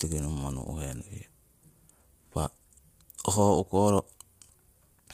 tiki nummo nu'he nuiyong. Impa ho ukoro